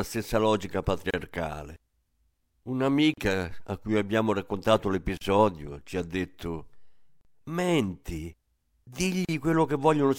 stessa logica patriarcale. Un'amica a cui abbiamo raccontato l'episodio ci ha detto Menti, digli quello che vogliono